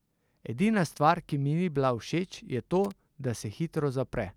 Edina stvar, ki mi ni bila všeč, je to, da se hitro zapre.